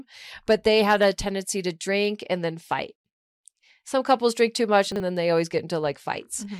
but they had a tendency to drink and then fight some couples drink too much and then they always get into like fights. Mm-hmm.